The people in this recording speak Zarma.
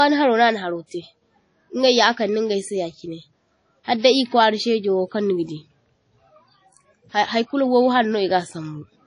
harono ana harotai ingayya akandingaysai yachinai haddai e kwara shaigowo kaŋ nigadi haikulu wawharino e’ga sambu.